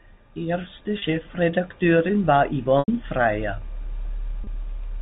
Erste Chefredakteurin war Yvonne Freyer.